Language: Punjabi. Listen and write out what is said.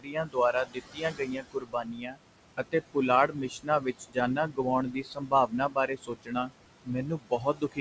ਦੁਆਰਾ ਦਿੱਤੀਆਂ ਗਈਆਂ ਕੁਰਬਾਨੀਆਂ ਅਤੇ ਪੁਲਾੜ ਮਿਸ਼ਨਾਂ ਵਿੱਚ ਜਾਨਾਂ ਗੁਆਉਣ ਦੀ ਸੰਭਾਵਨਾ ਬਾਰੇ ਸੋਚਣਾ ਮੈਨੂੰ ਬਹੁਤ ਦੁਖੀ ਕਰਦਾ